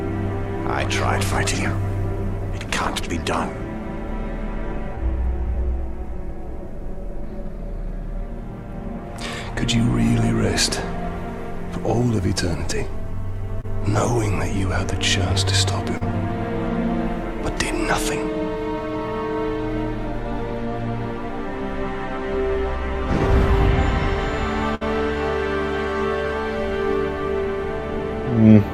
I tried fighting you. It can't be done. Could you really rest for all of eternity, knowing that you had the chance to stop him, but did nothing?